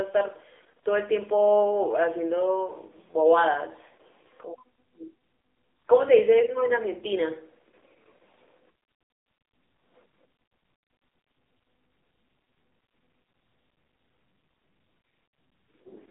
estar todo el tiempo haciendo bobadas. ¿Cómo, cómo se dice eso en Argentina?